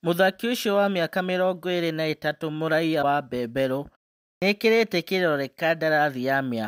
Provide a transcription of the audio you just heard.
Mũthaki ũcio wa mĩaka mĩrongoĩrĩ na ĩtatu mũraiya wa Mbemberu nĩekĩrĩte kĩrore kandarathi ya